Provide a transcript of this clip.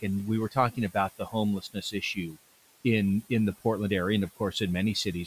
and we were talking about the homelessness issue in in the Portland area and of course in many cities